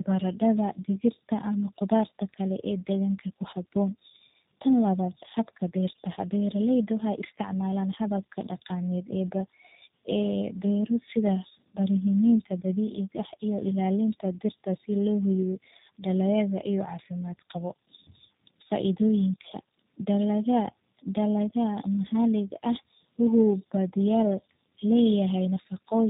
baradhada, digirta ama qudaarta kale ee deganka ku habboon. Tan labaad. Habka beertaha. Beerileydu waxaa isticmaalan hababka dhaqaaqmeed ee ba, ee beeru sida bareehiiminta dabiic ah iyo ilaalinta dirta si loogu yidhi dhaloyaga ay u caafimaad qabo faaiidooyinka. Dhalaga. Dhalaga mahallig ah wuxuu badiyaal leeyahay nafaqooyin